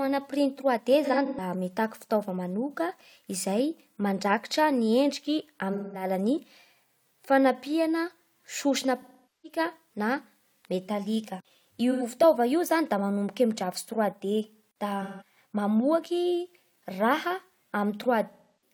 printy Trois D zany da mitaky fitaova manoka izay mandrakitra ny endriky amin'ny alalan'ny fanampiana sosona na metalika. Io fitaova io zany da manomboka eo amin'ny drafitsy Trois D da mamoaky raha amin'ny Trois